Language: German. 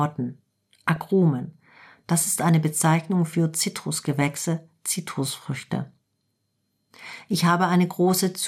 Agrumen. Das ist eine Bezeichnung für Zitrusgewächse, Zitrusfrüchte. Ich habe eine große